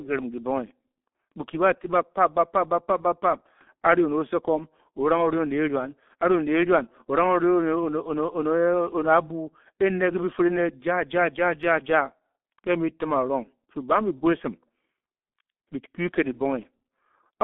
ke rim gi bonghe bokyi ba-a tii ba-pab ba-pab ba-pad a-ri oned osowom oo-ranghe o-ri oned eruan, a-ri oned abu, ene. ge bifire ene ja ja ja, ke bi muu bi tim, arung fuu, bang bi-bua esím bi kyu kiket di bonghe ga